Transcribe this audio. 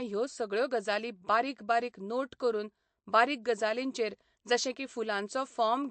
ह्यो सगळ्यो गजाली बारीक बारीक नोट करून बारीक गजालींचेर जशें की फुलांचो फोर्म